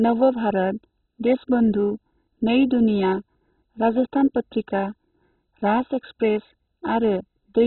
नव भारत, देशबन्धु, नई दुनिया, राजस्थान पत्रिका, राज एक्सप्रेस आरो